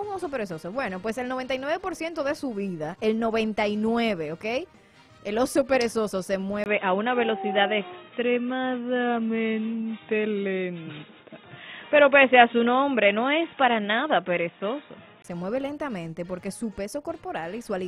un oso perezoso. Bueno, pues el 99% de su vida, el 99, ¿ok? El oso perezoso se mueve a una velocidad extremadamente lenta. Pero pese a su nombre, no es para nada perezoso. Se mueve lentamente porque su peso corporal y su